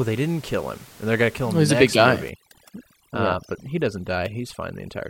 they didn't kill him, and they're gonna kill him." he's a big guy. Movie. Uh, But he doesn't die. He's fine the entire